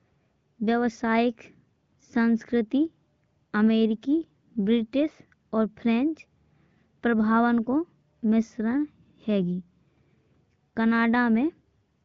व्यावसायिक संस्कृती अमेरीकी ब्रिटिश। और फ्रेंच प्रभावन को मिश्रण हैंगी। कनाड़ा में